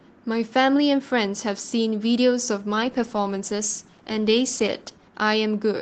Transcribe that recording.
my family and friends have seen videos of my performances and they said I am good